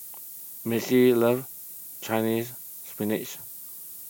Missie loves Chinese Spinach